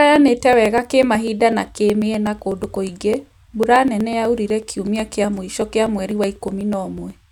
dĩagayanĩte wega kĩmahinda na kĩmiena kũndũ kũingi, mbura nene yaurire kiumia kĩa mũico kĩa mweri wa ikũmi na ũmwe